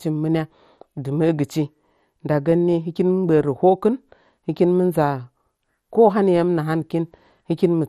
achim mɨnia dɨməgɨchi ndagən ni hɨkin mbələ rəhokin hɨkin mɨ nza ko haniyami nahankin hɨkin mɨ